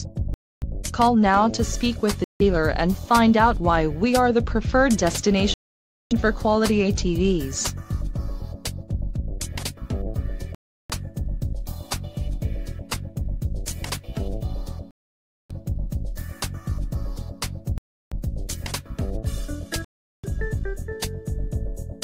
Call now to speak with the dealer and find out why we are the preferred destination for quality ATVs.